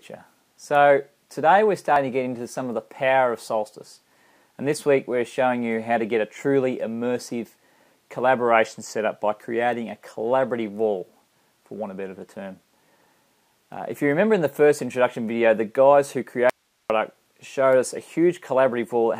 Picture. So today we're starting to get into some of the power of Solstice. And this week we're showing you how to get a truly immersive collaboration set up by creating a collaborative wall, for want of a better term. Uh, if you remember in the first introduction video, the guys who create product showed us a huge collaborative wall that